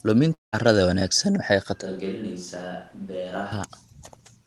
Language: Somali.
Luminta carrada wanaagsan waxay khatar gelinaysaa beeraha.